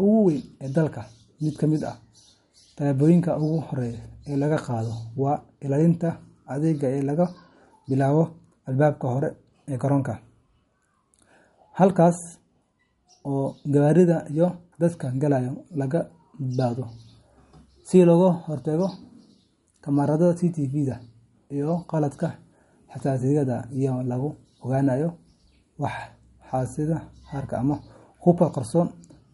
ugu weyn ee dalka. Mid ka mid ah tallaabooyinka ugu horreeya ee la qaado waa ilaalinta adag ee laga bilaabo albaabka hore ee garoonka, halkaas oo gawaarida iyo dadka galaya lagu baadho si looga hortago wax kasta oo amniga halis ku noqon kara. Waxaa la adeegsadaa qalab casri ah sida baarayaasha biraha, kamaradaha CCTVda, iyo qalabka xasaasiga ah ee lagu ogaanayo walxaha qarxa. ama hubka qarsoon. Dadka rakaabka ah, shaqaalaha garoonka, iyo xitaa kuwa la socda safarka rakaabka ayaa la marsiiyaa